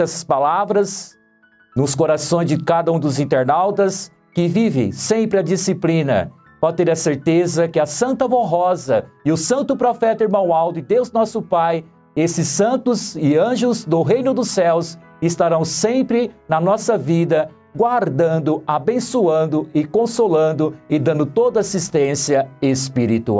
essas palavras nos corações de cada um dos internautas que vive sempre a disciplina. Pode ter a certeza que a Santa Vó Rosa e o Santo Profeta Irmão Aldo e Deus Nosso Pai, esses santos e anjos do Reino dos Céus, estarão sempre na nossa vida, guardando, abençoando e consolando e dando toda assistência espiritual.